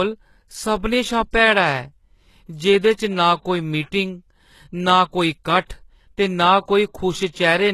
सभनें शा भैड़ा ऐ, जेह्दे च ना कोई मीटिंग, नां कोई कट्ठ ते ना कोई खुश चेह्‌रे